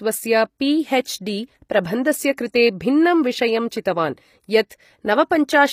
स्वस्य पी.हेच्.डी. प्रबन्धस्य कृते भिन्नं विषयं चितवान्, यत् नवपञ्चाशदधिक